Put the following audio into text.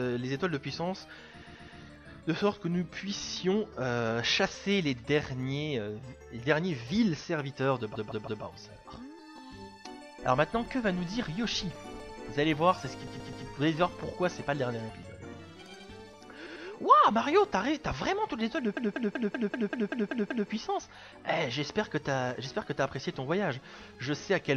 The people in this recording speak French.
euh, les étoiles de puissance de sorte que nous puissions euh, chasser les derniers, euh, les derniers vils serviteurs de Bowser. Alors maintenant, que va nous dire Yoshi vous allez voir, c'est ce qui vous pourquoi c'est pas le dernier épisode. Waouh Mario, t'as vraiment toutes les étoiles de puissance Eh, j'espère que t'as j'espère que t'as apprécié ton voyage. Je sais à quel